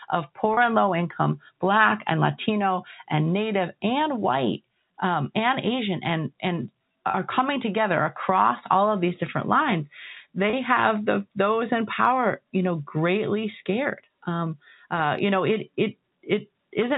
of poor and low income black and latino and native and white um, and asian and and are coming together across all of these different lines, they have the those in power, you know, greatly scared. Um, uh, you know, it it it isn't